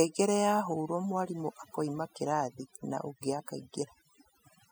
Ngengere yahũrwo mwarimũ akoima kĩrathi na ũngĩ akaingĩra